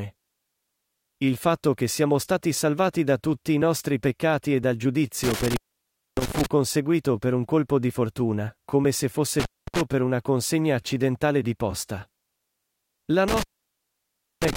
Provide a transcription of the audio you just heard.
Il fatto che siamo stati salvati da tutti i nostri peccati e dal giudizio conseguito per un colpo di fortuna, come se fosse per una consegna accidentale di posta. La